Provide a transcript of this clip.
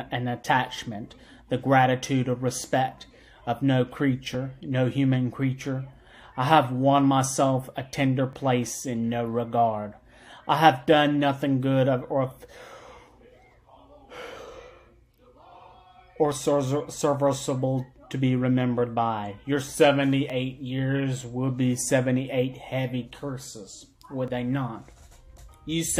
an attachment, the gratitude of respect of no creature, no human creature. I have won myself a tender place in no regard. I have done nothing good of or or serviceable to be remembered by. Your 78 years would be 78 heavy curses, would they not? you say